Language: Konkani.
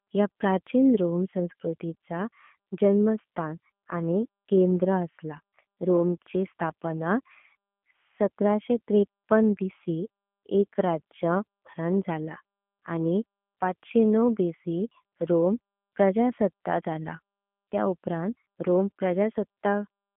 या प्राचीन रोम संस्कृती चा जन्मस्थान आणि केंद्र असला। रोम ची स्थापना सातशे त्रेपन्न इ स पूर्वे एक राज्य म्हणून झाला। आणि पाचशे नऊ इ स पूर्वे रोम प्रजासत्ता झाला त्या उपरा रोम। प्रजासत्ता